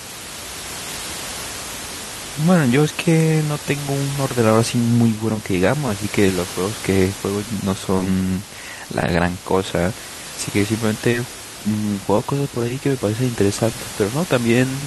Bueno, yo es que no tengo un ordenador así muy bueno que digamos, así que los juegos que juego no son la gran cosa. Así que simplemente mm, juego cosas por ahí que me parecen interesantes. Pero no, también,